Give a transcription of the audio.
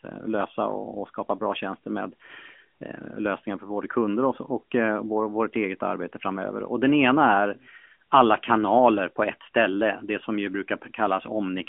lösa och, skapa bra tjänster med. Eh, lösningar för både kunder och, och eh, vårt eget arbete framöver. Och den ena är alla kanaler på ett ställe, det som ju brukar kallas